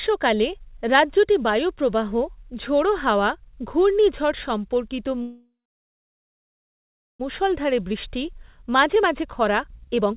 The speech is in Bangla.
গ্রীষ্মকালে, রাজ্যটি বায়ু প্রবাহ, ঝোড়ো হাওয়া, ঘূর্ণিঝড় সম্পর্কিত মুষলধারে বৃষ্টি, মাঝে মাঝে খরা এবং